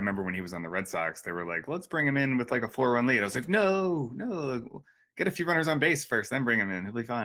remember when he was on the Red Sox, they were like, let's bring him in with like a four run lead. I was like, no, no, get a few runners on base first, then bring him in. He'll be fine.